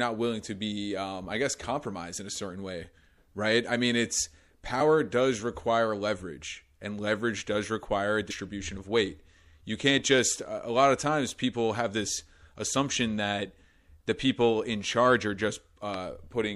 not willing to be, um, I guess, compromised in a certain way, right? I mean, it's power does require leverage, and leverage does require a distribution of weight. You can't just, a lot of times people have this assumption that the people in charge are just uh, putting